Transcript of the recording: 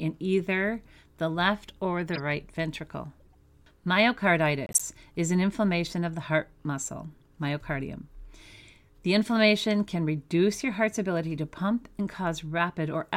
in either the left or the right ventricle. Myocarditis is an inflammation of the heart muscle, myocardium. The inflammation can reduce your heart's ability to pump and cause rapid or